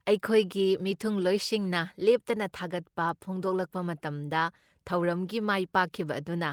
ꯑꯩꯈꯣꯏꯒꯤ ꯃꯤꯊꯨꯡꯂꯣꯏꯁꯤꯡꯅ ꯂꯦꯞꯇꯅ ꯊꯥꯒꯠꯄ ꯐꯣꯡꯗꯣꯛꯂꯛꯄ ꯃꯇꯝꯗ ꯊꯧꯔꯝꯒꯤ ꯃꯥꯏꯄꯥꯛꯈꯤꯕ ꯑꯗꯨꯅ